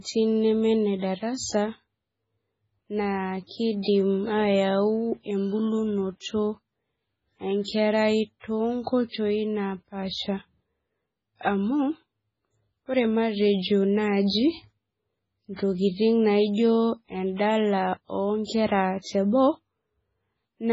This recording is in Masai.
neme nedarasa naa kaidim ayautu embulunoto enkerai tombaa naapasha, amu ore matejo naaji ntokiting naijo endala onkera teboo